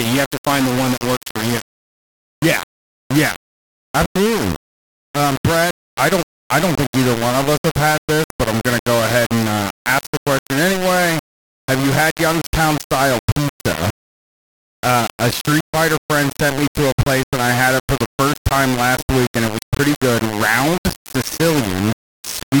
it. You have to find the one that works for you. Yeah. Yeah. Absolutely. Um, Brett, I don't, I don't think either one of us have had this, but I'm gonna go ahead and uh, ask the question anyway. Have you had Youngstown style pizza? Uh, a Street Fighter friend sent me to a place, and I had it for the first time last week, and it was pretty good. Round Sicilian, sweet